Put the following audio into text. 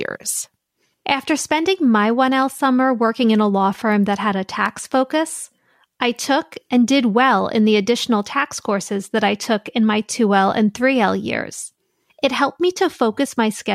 years. After spending my 1L summer working in a law firm that had a tax focus, I took and did well in the additional tax courses that I took in my 2L and 3L years. It helped me to focus my